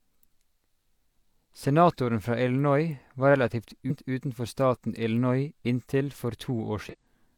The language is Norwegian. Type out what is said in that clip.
Senatoren fra Illinois var relativt ukjent utenfor staten Illinois inntil for to år